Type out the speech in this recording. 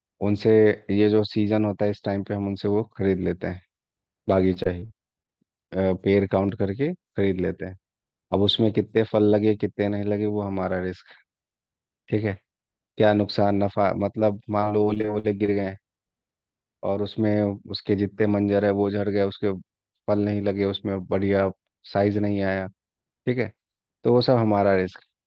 उनसे ये जो सीजन होता है इस टाइम पे हम उनसे वो खरीद लेते हैं बागीचा ही अ, पेड़ काउंट करके खरीद लेते हैं अब उसमें कितने फल लगे कितने नहीं लगे वो हमारा रिस्क ठीक है क्या नुकसान नफा मतलब मान लो ओले ओले गिर गए और उसमें उसके जितने मंजर है वो झड़ गए उसके फल नहीं लगे उसमें बढ़िया साइज नहीं आया ठीक है तो वो सब हमारा रिस्क